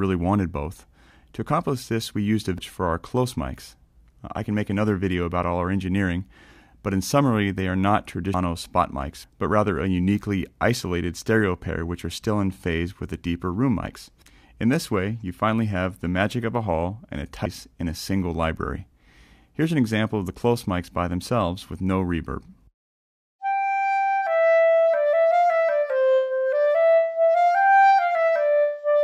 really wanted both. To accomplish this, we used a approach for our close mics. I can make another video about all our engineering, but in summary, they are not traditional mono spot mics, but rather a uniquely isolated stereo pair which are still in phase with the deeper room mics. In this way, you finally have the magic of a hall and a tight space in a single library. Here's an example of the close mics by themselves with no reverb.